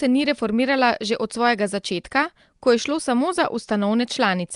se ni reformirala že od svojega začetka, ko je šlo samo za ustanovne članice.